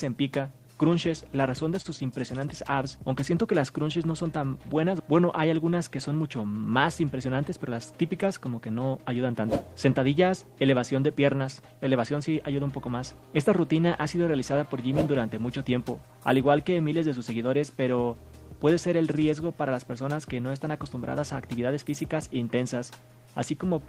en pica, crunches, la razón de sus impresionantes abs, aunque siento que las crunches no son tan buenas, bueno, hay algunas que son mucho más impresionantes, pero las típicas como que no ayudan tanto. Sentadillas, elevación de piernas, elevación sí ayuda un poco más. Esta rutina ha sido realizada por Jimin durante mucho tiempo, al igual que miles de sus seguidores, pero puede ser el riesgo para las personas que no están acostumbradas a actividades físicas intensas, así como